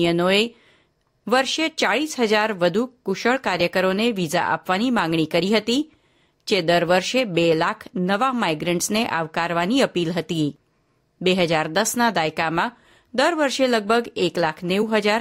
યુનિયનોએ વર્ષે ચાળીસ હજાર વધુ કુશળ કાર્યકરોને વિઝા આપવાની માંગણી કરી હતી જે દર વર્ષે બે લાખ નવા માઇગ્રન્ટ્સને આવકારવાની અપીલ હતી બે હજાર દસના દાયકામાં દર વર્ષે લગભગ એક લાખ નેવું હજાર